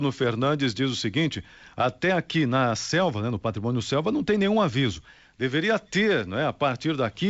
Fernandes diz o seguinte: até aqui na selva, né, no patrimônio selva, não tem nenhum aviso. Deveria ter, é? a partir daqui,